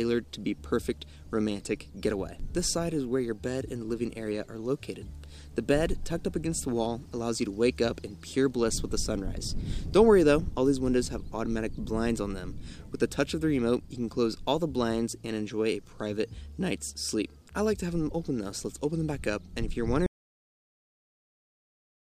tailored to be perfect romantic getaway. This side is where your bed and living area are located. The bed, tucked up against the wall, allows you to wake up in pure bliss with the sunrise. Don't worry though, all these windows have automatic blinds on them. With the touch of the remote, you can close all the blinds and enjoy a private night's sleep. I like to have them open though, so let's open them back up. And if you're wondering